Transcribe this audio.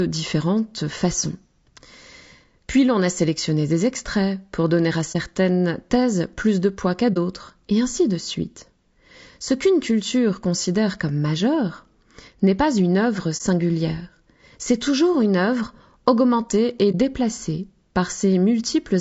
différentes façons. Puis l'on a sélectionné des extraits pour donner à certaines thèses plus de poids qu'à d'autres, et ainsi de suite. Ce qu'une culture considère comme majeure n'est pas une œuvre singulière, c'est toujours une œuvre augmentée et déplacée par ses multiples